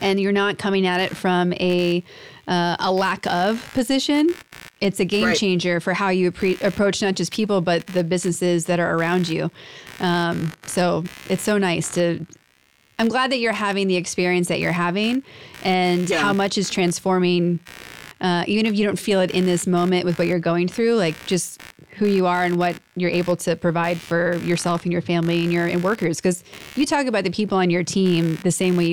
and you're not coming at it from a uh, a lack of position, it's a game right. changer for how you pre- approach not just people but the businesses that are around you um, so it's so nice to i'm glad that you're having the experience that you're having and yeah. how much is transforming uh, even if you don't feel it in this moment with what you're going through like just who you are and what you're able to provide for yourself and your family and your and workers because you talk about the people on your team the same way you